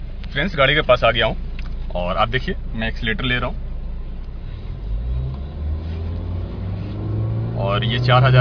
friends गाड़ी के पास आ गया हूँ और आप देखिए मैं एक्सलेटर ले रहा हूँ और ये 4000